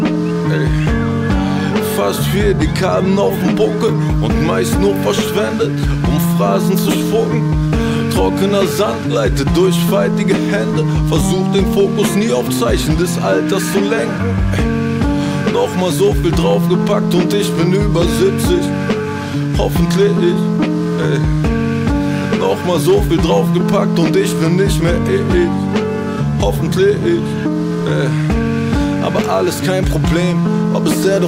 Ey. Fast vier Dekaden auf dem Buckel und meist nur verschwendet, um Phrasen zu spucken. Trockener Sand leitet durch faltige Hände, versucht den Fokus nie auf Zeichen des Alters zu lenken. Ey nochmal so viel draufgepackt und ich bin über 70. Hoffentlich, ey. Nochmal so viel draufgepackt und ich bin nicht mehr ich. Hoffentlich, ey. Aber alles kein Problem, aber es sei doch